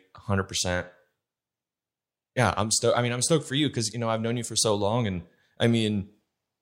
100%. Yeah, I'm stoked. I mean, I'm stoked for you because, you know, I've known you for so long. And I mean,